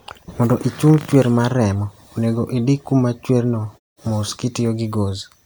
Mondo ichung chuer mar remo onego idi kuma chierono mos kitiyo gi gauze